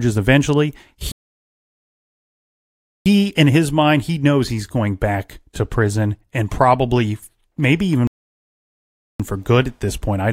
eventually. He, in his mind, he knows he's going back to prison and probably maybe even for good at this point. I